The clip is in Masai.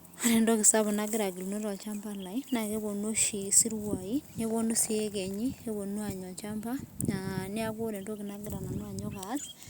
Aata etoki sapuk nagira agira agiluno tolchamba lai. Naa keponu oshi isiruai neponu sii iyekenyi neponu anya olchamba. Neaku ore etoki nagira nanu anyok aas